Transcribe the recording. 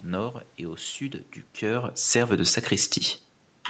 nord et au sud du chœur servent de sacristie.